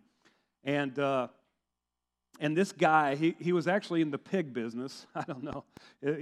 And uh, and this guy, he, he was actually in the pig business. I don't know.